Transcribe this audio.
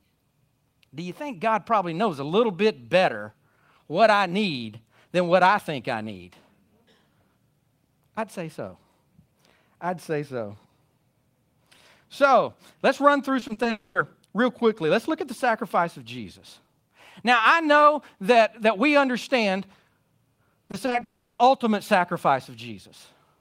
Do you think God probably knows a little bit better what I need than what I think I need? I'd say so. I'd say so. So let's run through some things here real quickly. Let's look at the sacrifice of Jesus. Now, I know that, that we understand the, sac- ultimate sacrifice of Jesus.